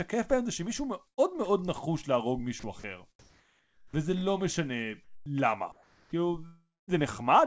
שכיף בהם זה שמישהו מאוד מאוד נחוש להרוג מישהו אחר. וזה לא משנה למה. כאילו, זה נחמד,